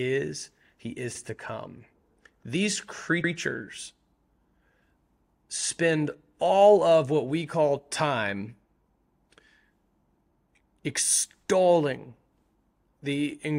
is, He is to come. These creatures spend all of what we call time extolling the